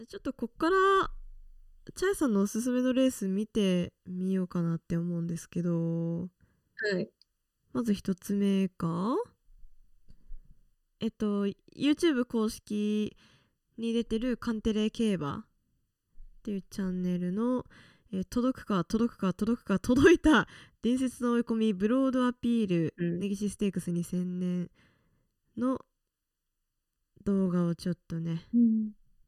ちょっとこっからチャイさんのおすすめのレース見てみようかなって思うんですけど、はい、まず1つ目か。えっと YouTube 公式に出てるカンテレ競馬っていうチャンネルの、えー、届くか届くか届くか届いた伝説の追い込みブロードアピール、うん、ネギシステークス2000年の動画をちょっとね、うん